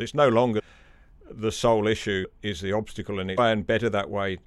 It's no longer the sole issue that is the obstacle in its way, and better that way,